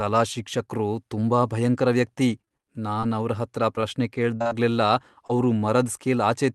ಕಲಾ ಶಿಕ್ಷಕ್ರು ತುಂಬಾ ಭಯಂಕರ ವ್ಯಕ್ತಿ. ನಾನ್ ಅವ್ರ್ ಹತ್ರ ಪ್ರಶ್ನೆ ಕೇಳ್ದಾಗ್ಲೆಲ್ಲಾ ಅವ್ರು ಮರದ್ ಸ್ಕೇಲ್ ಆಚೆ